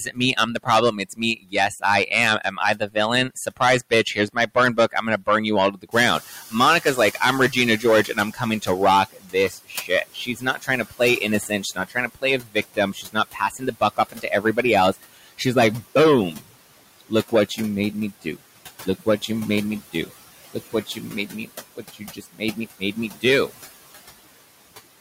it me? I'm the problem. It's me. Yes, I am. Am I the villain? Surprise, bitch. Here's my burn book. I'm going to burn you all to the ground. Monica's like, I'm Regina George and I'm coming to rock this shit. She's not trying to play innocent. She's not trying to play a victim. She's not passing the buck off into everybody else. She's like, boom. Look what you made me do. Look what you made me do. Look what you made me. Look what you just made me made me do.